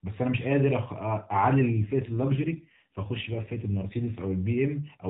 بس انا مش قادر أخ... اعلي فئه اللوكسجري فاخش بقى في فئه المرسيدس او البي ام او